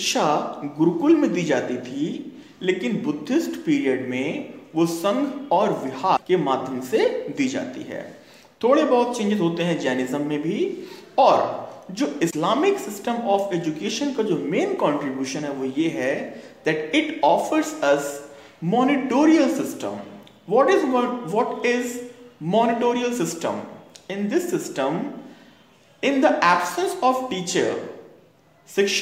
शिक्षा गुरुकुल में दी जाती थी लेकिन बुद्धिस्ट पीरियड में वो संघ और विहार के माध्यम से दी जाती है थोड़े बहुत चेंजेस होते हैं जैनिज्म में भी और जो इस्लामिक सिस्टम ऑफ एजुकेशन का जो मेन कंट्रीब्यूशन है वो ये है that it offers us monitorial system what is what is monitorial system in this system in the absence of teacher शिक्षक